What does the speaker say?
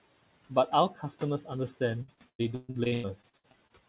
but our customers understand they don't blame us